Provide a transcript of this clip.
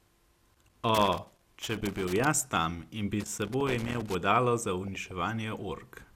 O, če bi bil jaz tam in bi s seboj imel bodalo za uničevanje ork.